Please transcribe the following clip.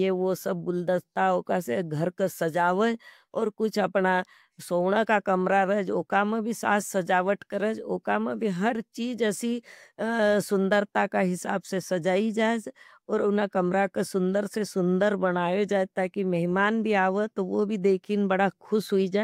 ये वो सब गुलदस्ता, वोका से घर का सजावज, और कुछ अपना सोना का कमरा रहा है। वोका में भी सास सजावट करेज, वोका में भी हर चीज असी सुन्दरता का हिसाब करेज, वोका में भी सास सजावट करेज, वोका में भी सास सजावट करेज। की मेहमान भी आवत् तो वो भी ख़ुश हो